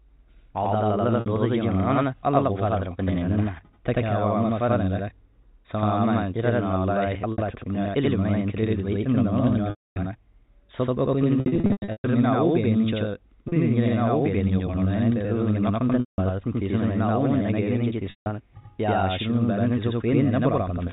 Au daa lalir ni duuzu jiŋa nuuna Alla bu fadiriŋa koo neenen na te kee au ama ru fariŋa re saga amai jiren na wallahi Allai turkuñaan. Ilim mire ini kirigire bêi inda nuuzu ñoona ginna sop oko nîsi ñire erim ini au geenii ncoo nîsi ñire ini au geenii ñoo boru nayi. Inta erim ni ginna konte baadin tiisi ŋa ini au geenii njii tiisoo na yaa šûnu baadin tiisoo kui na ina buru ampantirig.